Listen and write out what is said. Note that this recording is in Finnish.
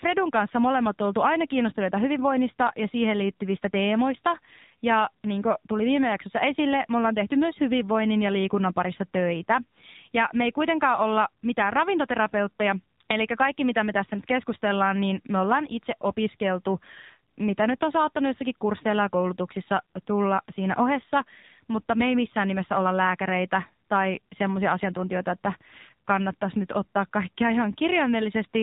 Fredun kanssa molemmat oltu aina kiinnostuneita hyvinvoinnista ja siihen liittyvistä teemoista. Ja niin kuin tuli viime jaksossa esille, me ollaan tehty myös hyvinvoinnin ja liikunnan parissa töitä. Ja me ei kuitenkaan olla mitään ravintoterapeutteja, eli kaikki mitä me tässä nyt keskustellaan, niin me ollaan itse opiskeltu mitä nyt on saattanut jossakin kursseilla ja koulutuksissa tulla siinä ohessa, mutta me ei missään nimessä olla lääkäreitä tai semmoisia asiantuntijoita, että kannattaisi nyt ottaa kaikkea ihan kirjaimellisesti.